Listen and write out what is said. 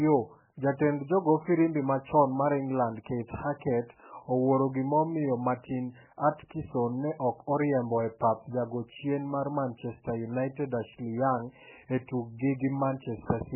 (kiyoo) Jatend jogoo firimbi machon mar England Keith Hackett wuoro gima omiyo Martin Atkinson ne ok oriembo e pap ja goo chien mar Manchester United Ashley Young e tug gi gi Manchester